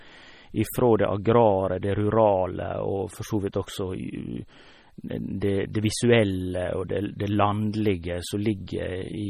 ifra det agrare, det rurale og forsåvidt også det det visuelle og det l det landlige som ligger